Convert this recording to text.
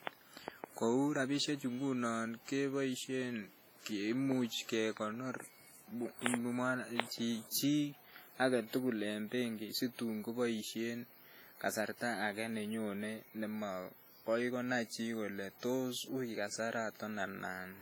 kouu rabishek chu ngunon keboishen kimuch kekonor chii aketukul en benki situn koboishen kasarta akee nenyone nemakai konai chii kolee toos uii kasaraton anan